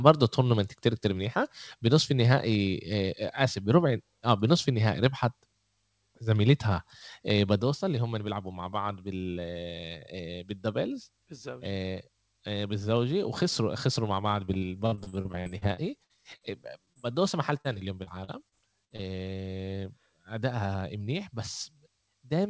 برضه تورنمنت كتير كتير منيحه بنصف النهائي آه، اسف بربع اه بنصف النهائي ربحت زميلتها آه، بادوسا اللي هم اللي بيلعبوا مع بعض بال آه، بالدبلز بالزوجي بالزوجي وخسروا خسروا مع بعض برضه بربع النهائي بادوسا محل تاني اليوم بالعالم ادائها منيح بس دائما